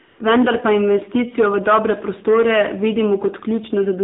Vendar pa investicijo v dobre prostore vidimo kot ključno za